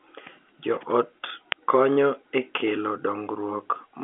Jo ot konyo e kelo dongruok